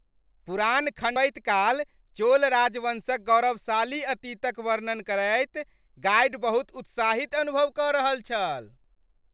पुरान खंडहर देखबैत काल, चोल राजवंशक गौरवशाली अतीतक वर्णन करैत गाइड बहुत उत्साहित अनुभव कऽ रहल छल।